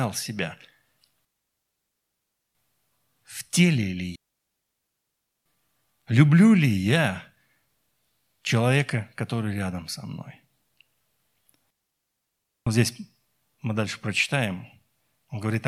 себя. В теле ли я? Люблю ли я человека, который рядом со мной. ну, здесь мы дальше прочитаем. Он говорит,